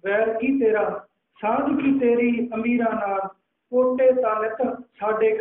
ਵੈਰ ਕੀ ਤੇਰਾ ਸਾਂਝ ਕੀ ਤੇਰੀ ਅਮੀਰਾਂ ਨਾਲ ਕੋਟੇ ਤਾਲਤ ਸਾਡੇ